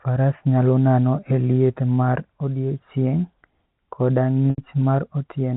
Faras nyalo nano e liet mar odiechieng' koda ng'ich mar otieno